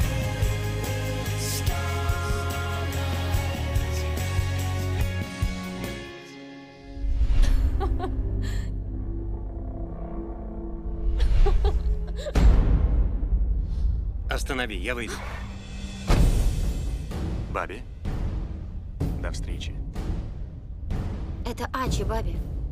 Останови, я выйду. Баби, до встречи. Это Ачи, Баби.